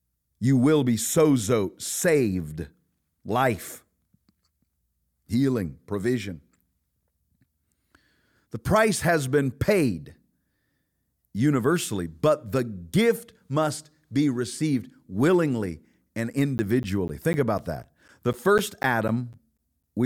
you will be sozo, saved, life, healing, provision. The price has been paid universally, but the gift must be received willingly and individually. Think about that. The first Adam, we